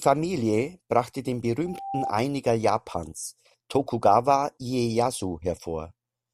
Familie brachte den berühmten Einiger Japans, Tokugawa Ieyasu, hervor.